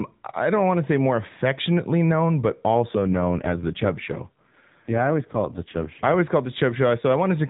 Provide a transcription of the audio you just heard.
I don't want to say more affectionately known, but also known as the Chubb Show. Yeah, I always call it the Chubb Show. I always call it the Chubb Show. So I wanted to